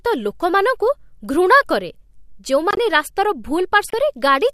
ଲୋକମାନଙ୍କୁ ଘୃଣା କରେ ଯେଉଁମାନେ ରାସ୍ତାର ଭୁଲ୍ ପାର୍ଶ୍ୱରେ ଗାଡ଼ି